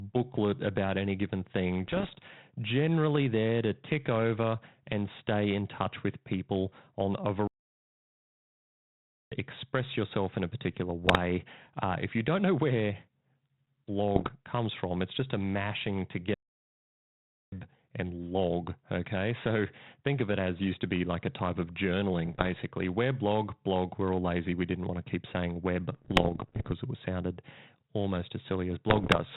booklet about any given thing, just generally there to tick over and stay in touch with people on a variety express yourself in a particular way. Uh, if you don't know where blog comes from, it's just a mashing together web and log. Okay, so think of it as used to be like a type of journaling, basically. Web log, blog, we're all lazy. We didn't want to keep saying web log because it was sounded almost as silly as blog does.